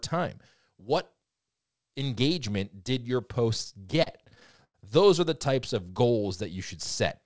time? What engagement did your posts get? Those are the types of goals that you should set.